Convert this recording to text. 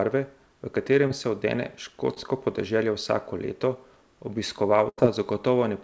barve, v katere se odene škotsko podeželje vsako leto, obiskovalca zagotovo ne